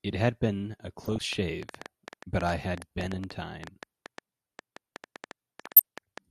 It had been a close shave, but I had been in time.